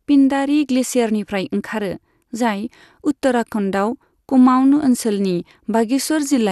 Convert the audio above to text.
पिन्डारी ग्लेशियारनिफ्राय ओंखारो, जाय उत्तराखन्डआव कुमाऊँन ओनसोलनि बागेश्वर